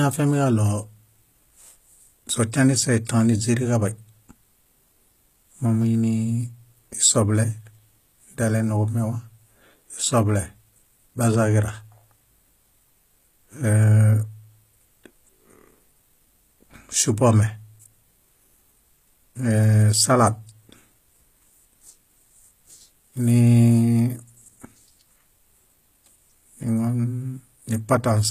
afiamiġaɭo sotianeśetã níźiriġaḃay, momiini: isoḃile daleniġumewa isoḃile, bazaġira, áa- ŝúpome, ee- salat, nii- nii- nipatãse,